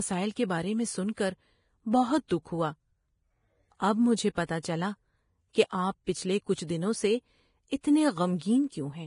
مسائل کے بارے میں سن کر بہت دکھ ہوا۔ اب مجھے پتہ چلا کہ آپ پچھلے کچھ دنوں سے اتنے غمگین کیوں ہیں۔